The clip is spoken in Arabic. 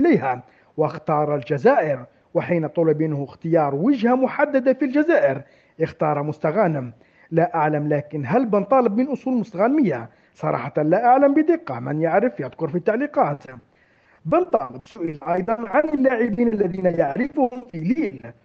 إليها واختار الجزائر وحين طلب منه اختيار وجهة محددة في الجزائر اختار مستغانم لا أعلم لكن هل بنطالب من أصول مستغانمية؟ صراحة لا أعلم بدقة من يعرف يذكر في التعليقات بنطالب سئل أيضا عن اللاعبين الذين يعرفهم في ليل